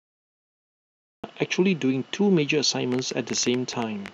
are actually doing two major assignments at the same time